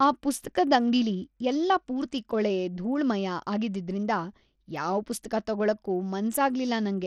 ಆ ಪುಸ್ತಕದ್ ಅಂಗ್ಡಿಲಿ ಎಲ್ಲ ಪೂರ್ತಿ ಕೊಳೆ, ಧೂಳ್‌ಮಯ ಆಗಿದ್ದಿದ್ರಿಂದ ಯಾವ್ ಪುಸ್ತಕ ತಗೊಳಕ್ಕೂ ಮನ್ಸಾಗ್ಲಿಲ್ಲ ನಂಗೆ.